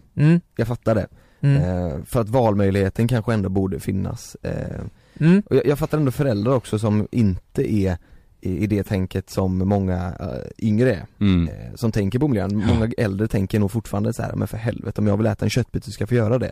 Mm. Jag fattar det. Mm. Eh, för att valmöjligheten kanske ändå borde finnas. Eh, mm. och jag, jag, fattar ändå föräldrar också som inte är i, det tänket som många äh, yngre är, mm. eh, som tänker på miljön. Ja. Många äldre tänker nog fortfarande så här, men för helvete om jag vill äta en köttbit så ska jag få göra det.